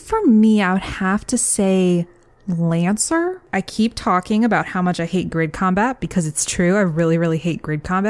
for me, I would have to say Lancer. I keep talking about how much I hate grid combat because it's true. I really, really hate grid combat.